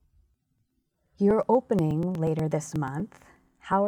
You're opening later this month. How